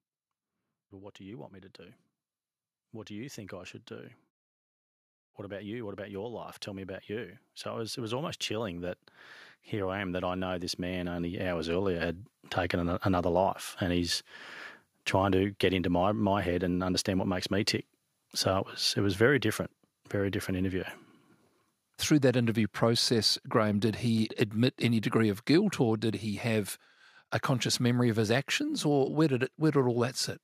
Well, what do you want me to do? What do you think I should do? What about you? What about your life? Tell me about you. So it was, it was almost chilling that here I am that I know this man only hours earlier had taken an, another life and he's trying to get into my, my head and understand what makes me tick. So it was it was very different, very different interview. Through that interview process, Graeme, did he admit any degree of guilt or did he have a conscious memory of his actions or where did it where did all that sit?